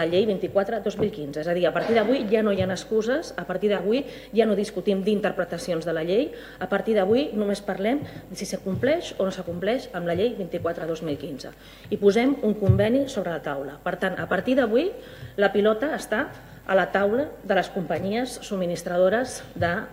la llei 24-2015. És a dir, a partir d'avui ja no hi ha excuses, a partir d'avui ja no discutim d'interpretacions de la llei, a partir d'avui només parlem de si s'acompleix o no s'acompleix amb la llei 24-2015. I posem un conveni sobre la taula. Per tant, a partir d'avui la pilota està a la taula de les companyies subministradores